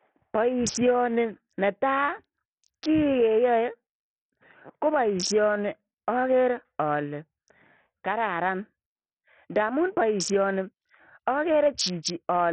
Boisioni netai kiiikeyae ko boisioni agere ale kararan ndamuun boisioni agere Gigi